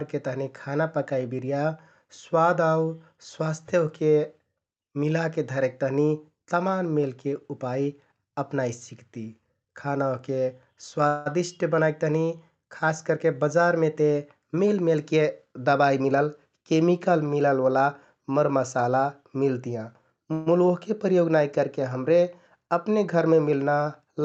तहनि खाना पकाइ बिरिया स्वाद आउ स्वास्थ्य ओहके मिलाके धरेक तहनि तमान मेलके उपाइ अपनाइ सिक्ति । खाना ओहके स्वादिष्‍ट बनाइक तहनि खास करके बजारमे ते मेलमेलके दबाइ मिलल, केमिल मिललओला मरमसला मिलतियाँ । मुल ओहके प्रयोग नाइ करके हमरे अपने घरमे मिलना